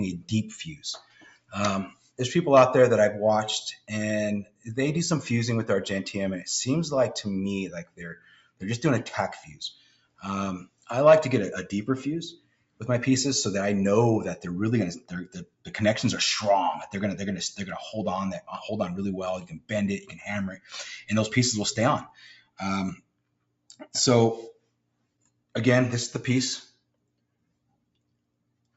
a deep fuse. Um, there's people out there that I've watched and they do some fusing with Argentium and it seems like to me like they're they're just doing a tack fuse. Um, I like to get a, a, deeper fuse with my pieces so that I know that they're really gonna they're, the, the, connections are strong that they're gonna they're gonna they're gonna hold on that uh, hold on really well. You can bend it, you can hammer it, and those pieces will stay on. Um, so again, this is the piece.